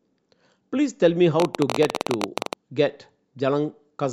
please tell me how to get to get Jalan Kasau